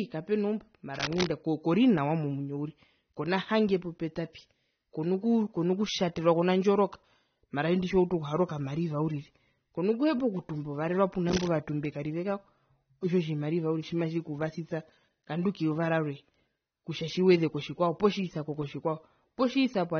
kapenaumba mara ngunda ko korinawa momwinyo uriri kona hange pupetapi kona kutjaterwa konandjoroka mara indi tjiwautu okuhara okamariva uriri kona kuhepa okutumba ovarerwa mbwena imba ovatumbe karive kako itjo tjimariva uriri tjimatjikuvasisa ngandu keyuva kutja tjiweze kotjikwae poo tjisako kotjikwao poo tjizapo